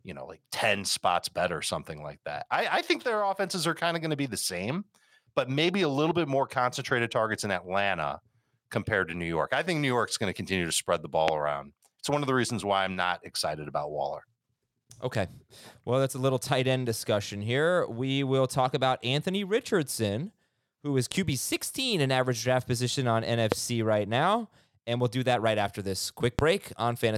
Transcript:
you know, like ten spots better, something like that. I, I think their offenses are kind of going to be the same, but maybe a little bit more concentrated targets in Atlanta compared to New York. I think New York's going to continue to spread the ball around. It's one of the reasons why I'm not excited about Waller. Okay. Well, that's a little tight end discussion here. We will talk about Anthony Richardson who is QB 16 in average draft position on NFFC right now. And we'll do that right after this quick break on fantasy